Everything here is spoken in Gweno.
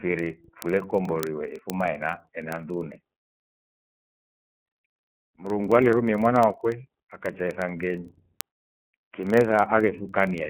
mfiri furekomberiwe ifuma ena- enandune. Mrungu alerumia mwana wakwe akacha isangení kimetha aghesukania